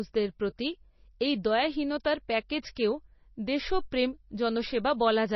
মানুষদের প্রতি এই দায়হীনতার প্যাকেজকেও দেশপ্রেম জনসেবা বলা